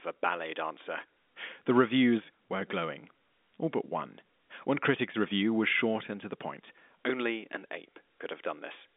a ballet dancer. The reviews were glowing, all but one. One critic's review was short and to the point. Only an ape could have done this.